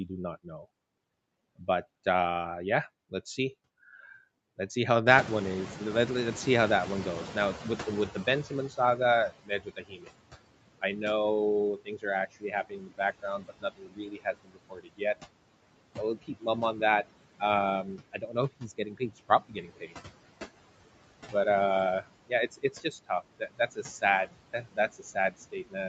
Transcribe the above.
do not know. But uh, yeah, let's see. Let's see how that one is. Let, let's see how that one goes. Now with the, with the Ben Simmons saga, medyo tahimik. I know things are actually happening in the background, but nothing really has been reported yet. So we'll keep mum on that. Um, I don't know if he's getting paid. He's probably getting paid but uh, yeah, it's it's just tough. That that's a sad that's that's a sad state na